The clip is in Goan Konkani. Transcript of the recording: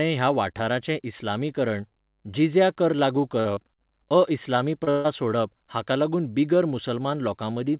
ह्या वाठाराचें इस्लामीकरण, जिझ्या कर लागू करप, अ इस्लामी प्रथा सोडप हाका लागून बिगर मुसलमान लोकांमदीं